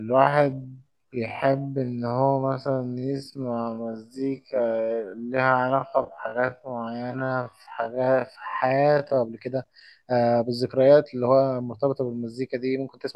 الواحد بيحب إن هو مثلا يسمع مزيكا لها علاقة بحاجات معينة في حاجات في حياته قبل كده آه بالذكريات اللي هو مرتبطة بالمزيكا دي ممكن تسمع